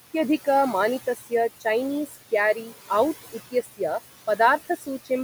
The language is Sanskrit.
अत्यधिकमानितस्य चैनीस् क्यारी औट् इत्यस्य पदार्थसूचीं